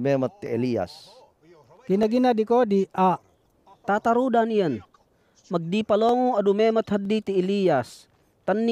adumemat ti Elias. Kinagina di ko di a. Ah, Tatarudan iyan. Magdipalongo adumemat haddi ti Elias. Tanni